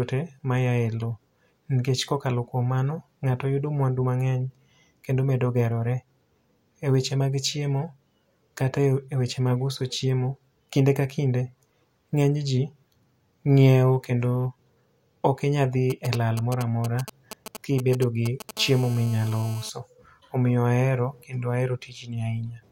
te maya e lo. Nikech kokalo kuom mano, ng'ato yudo mwandu mang'eny kendo medo gerore. E weche mag chiemo, kata e weche mag uso chiemo kinde ka kinde ng'eny ji ng'iewo. Kendo okinya dhi e lal mora mora kibedo gi chiemo minyalo uso. Omiyo ahero kendo ahero tijni ahinya.